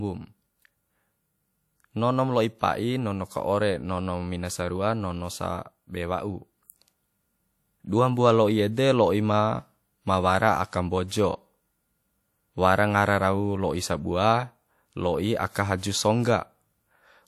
nonom lo'i pa'i nono ka ore nonom mina sarua nono sa be wa'u dua mbua lo'i ede lo'i ma wara aka mbojo wara ngara rau lo'i sabua lo'i aka haju songga